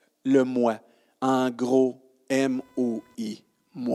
le moi. En gros, M-O-I, moi.